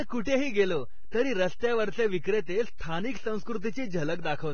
कुठेही गेलो तरी रस्त्यावरचे विक्रेते स्थानिक संस्कृतीची झलक दाखवतात.